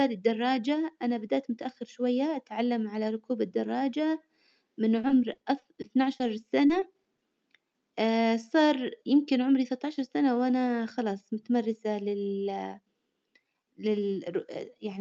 للدراجة أنا بدأت متأخر شوية أتعلم على ركوب الدراجة من عمر اث- اثنا عشر سنة صار يمكن عمري سطعشر سنة وأنا خلاص متمرسة لل- يعني